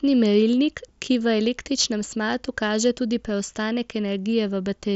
merilnik, ki v električnem smartu kaže tudi preostanek energije v